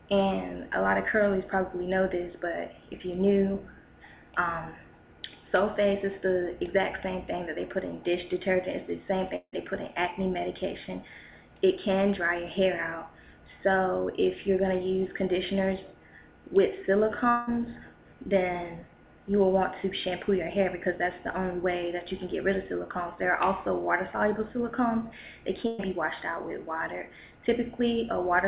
and a lot of curlies probably know this, but if you're new, um, sulfates is the exact same thing that they put in dish detergent. It's the same thing put in acne medication. It can dry your hair out. So if you're going to use conditioners with silicones, then you will want to shampoo your hair because that's the only way that you can get rid of silicones. There are also water-soluble silicones They can be washed out with water. Typically, a